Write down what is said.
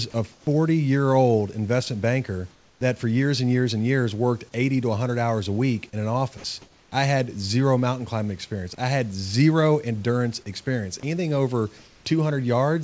a 40 year old investment banker that for years and years and years worked 80 to 100 hours a week in an office. I had zero mountain climbing experience. I had zero endurance experience. Anything over 200 yards,